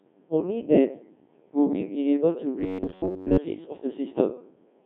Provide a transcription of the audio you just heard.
only then will we be able to reap the full benefits of the system